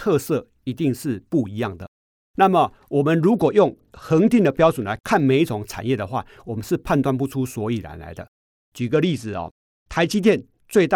特色一定是不一样的。那么我们如果用恒定的标准来看每一种产业的话，我们是判断不出所以然来的。举个例子哦，台积电最大